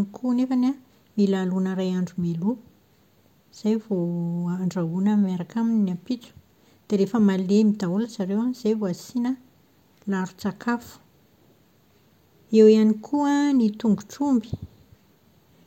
koa anefany an, mila alona iray andro mialoha izay vao andrahoina miaraka aminy ny ampitso. Dia rehefa malemy daholo zareo an, izay vao asiana laron-tsakafo. Eo ihany koa ny tongotr'omby.